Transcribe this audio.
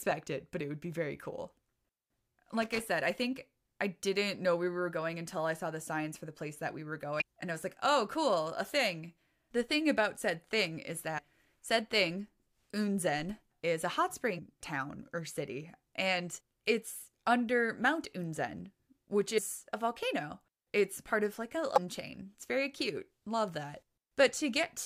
expect it, but it would be very cool. Like I said, I think I didn't know we were going until I saw the signs for the place that we were going. And I was like, oh, cool, a thing. The thing about said thing is that said thing, Unzen, is a hot spring town or city. And it's under Mount Unzen, which is a volcano. It's part of like a, a mountain chain. It's very cute. Love that. But to get